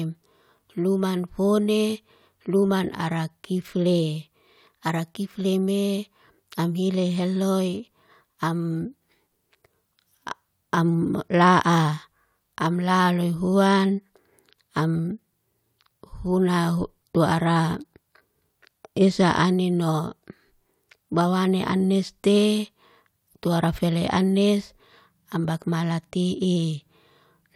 Luman fone luman ara kifley. Ara kifley me am hile heloy, am am la'a am la loy huan, am huna ho tua ara. esa anen no bawane aneste tuarafele anes ambak malati'i.